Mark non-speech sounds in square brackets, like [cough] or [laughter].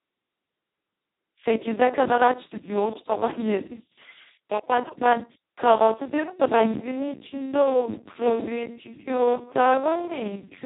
sekize kadar açtık. Yoğurt falan [laughs] yedik. Ya kanka ben kahvaltı diyorum da ben gün içinde o probiyotik yoğurtlar var ya iki